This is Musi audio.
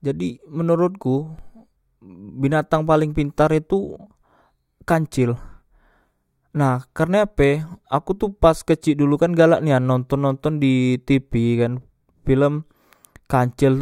jadi menorotku binatang paleng pintar itu kancel nah kerne ape aku tu pas kecik dulu kan galak nian nonton nonton di tipi kan pilem kancil